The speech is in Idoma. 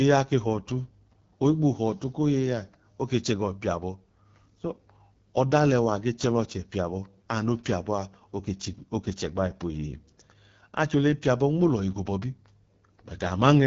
yeyi a ke huọtu, ohigboo huọ ọtu k'oyeyi a oke chẹ gaa ipiabọ. So ọda lẹwa ge chẹ lọchẹ piabọ an opiabọa oke chik- oke chẹgba ipoyeyi. Achohile ipiabọ nm'olọhi gobọọbi but aman